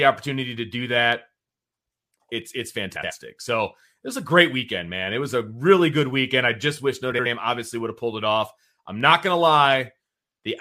the opportunity to do that, it's it's fantastic. So it was a great weekend, man. It was a really good weekend. I just wish Notre Dame obviously would have pulled it off. I'm not gonna lie, the